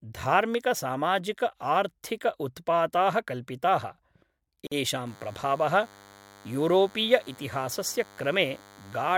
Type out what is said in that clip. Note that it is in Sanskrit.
धार्मिकसामाजिक आर्थिक उत्पाताः कल्पिताः, येषां प्रभावः यूरोपीय इतिहासस्य क्रमे